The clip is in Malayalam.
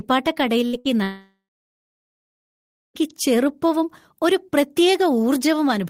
കളിപ്പാട്ടക്കടയിലേക്ക് ചെറുപ്പവും, ഒരു പ്രത്യേക ഊർജ്ജവും